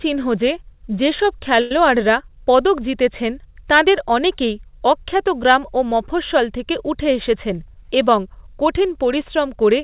চিহ্ন যে, যেসব খেলোয়াড়রা পদক জিতেছেন, তাঁদের অনেকেই অখ্যাত গ্রাম ও মফঃস্বল থেকে উঠে এসেছেন এবং কঠিন পরিশ্রম করে